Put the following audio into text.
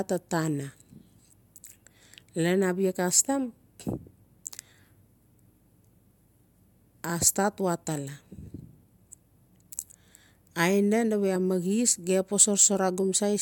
taa tana lan a bia castam a stat watala aina nave a maxis gem xap xosxosarai go sa